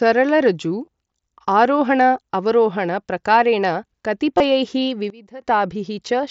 सरलऋजु आरोहण अवरोहण प्रकारेण कतिपयैः विविधताभिः च